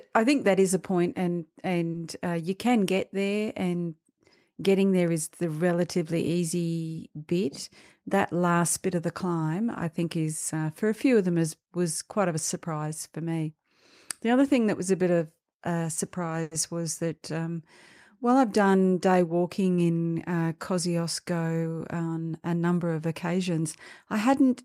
I think that is a point, and and uh, you can get there, and getting there is the relatively easy bit. That last bit of the climb, I think, is uh, for a few of them is was quite of a surprise for me. The other thing that was a bit of a surprise was that um, while I've done day walking in uh, Kosciuszko on a number of occasions, I hadn't